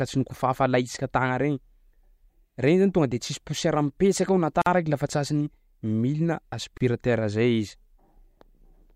takatsy ny kofafa alaintsika tagna regny, regny zany tonga de tsisy posiera mipetsaka ao na taraiky lafa tsatsy ny milina aspiratera zay izy.